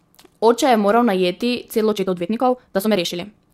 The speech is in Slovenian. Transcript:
Oče je moral najeti celo četo odvetnikov, da so me rešili.